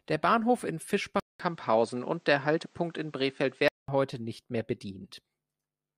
Der Bahnhof in Fischbach-Camphausen und der Haltepunkt in Brefeld werden heute nicht mehr bedient.